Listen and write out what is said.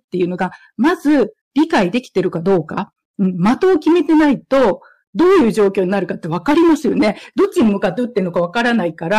ていうのがまず理解できてるかどうか、うん、的を決めてないとどういう状況になるかって分かりますよねどっちに向かって打ってるのか分からないか